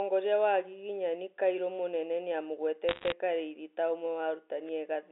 Mũtongoria wa agiginyani, kairu mũnene nĩamũgwetete Karĩithĩ ta ũmwe wa arũtani ega